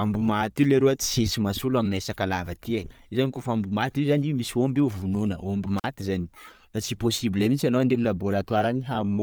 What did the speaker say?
aomby maty ty leroa tsisy mahasolo aminay Sakalava aty ai, io zany koafa aomby io zany misy omby io vonona, aomby maty zany, fa tsy possible mintsy anao andeha aminy Laboratoire any hamorona